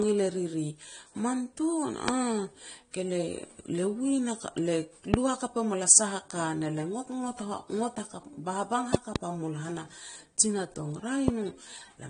mangil e riri." "Man tun", "Aah, ke lia-lia win hakap, le lu hakap e mul a sah a ka ne le ngotngot hak ngot hakap babang hakap a mul hana Jina Tong." "Raeh i no." Lam